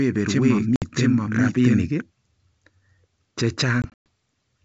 kebeberwek chemamiten rapinik che chang